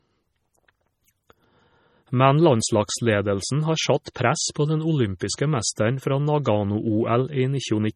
Men landslagsledelsen har satt press på den olympiske mesteren fra Nagano-OL i